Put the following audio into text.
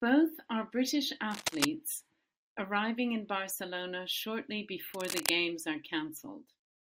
Both are British athletes arriving in Barcelona shortly before the games are canceled.